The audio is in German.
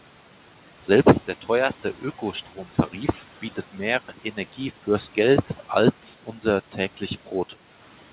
Selbst der teuerste Ökostromtarif bietet mehr Energie fürs Geld als unser täglich Brot.